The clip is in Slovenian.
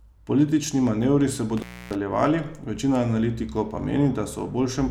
Politični manevri se bodo nadaljevali, večina analitikov pa meni, da so v boljšem